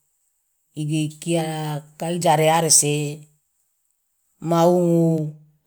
kai jare arese maungu